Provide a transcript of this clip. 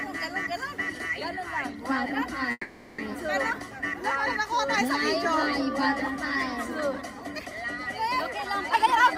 Tagumpay. Parang, nakakuha tayo sa video. Okay lang. Ay, ganyan lang!